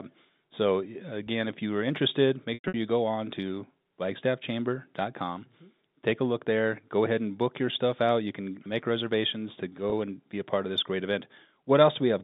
So, again, if you are interested, make sure you go on to flagstaffchamber.com take a look there. Go ahead and book your stuff out. You can make reservations to go and be a part of this great event. What else do we have